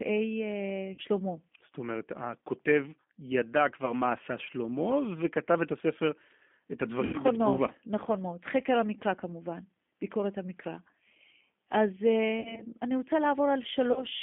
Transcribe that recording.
לחטאי uh, שלמה. זאת אומרת, הכותב ידע כבר מה עשה שלמה וכתב את הספר, את הדברים נכון בתגובה. נכון מאוד, נכון מאוד. חקר המקרא כמובן, ביקורת המקרא. אז uh, אני רוצה לעבור על שלוש,